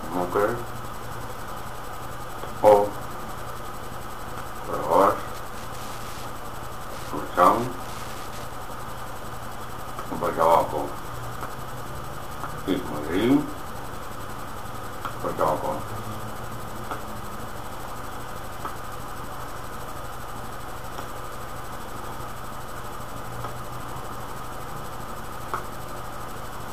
nunca, ou, para nós, então, por acá abajo. Clic con el Por acá abajo.